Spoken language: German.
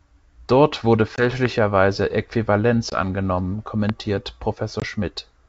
Dort wurde fälschlicherweise Äquivalenz angenommen, kommentiert Professor Schmidt.